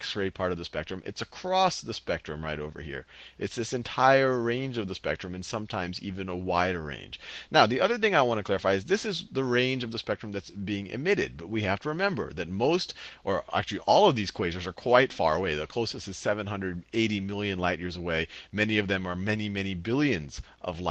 X-ray part of the spectrum. It's across the spectrum right over here. It's this entire range of the spectrum and sometimes even a wider range. Now, the other thing I want to clarify is this is the range of the spectrum that's being emitted. But we have to remember that most, or actually all of these quasars are quite far away. The closest is 780 million light years away. Many of them are many, many billions of